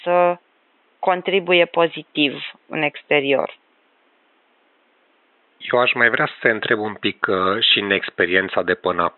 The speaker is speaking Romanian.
să contribuie pozitiv în exterior. Eu aș mai vrea să te întreb un pic uh, și în experiența de până